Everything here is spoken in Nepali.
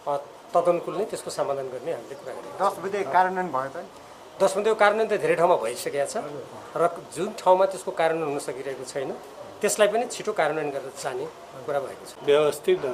तदनुकूल नै त्यसको समाधान गर्ने हामीले कुरा गरेका दस विधेयक कार्यान्वयन भयो त दसमा त्यो कार्यान्वयन त धेरै ठाउँमा भइसकेको छ र जुन ठाउँमा त्यसको कार्यान्वयन हुन सकिरहेको छैन त्यसलाई पनि छिटो कार्यान्वयन गरेर जाने कुरा भएको छ व्यवस्थित